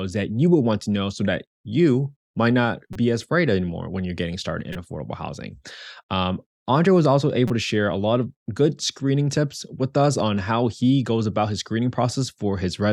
that you will want to know so that you might not be as afraid anymore when you're getting started in affordable housing. Um, Andre was also able to share a lot of good screening tips with us on how he goes about his screening process for his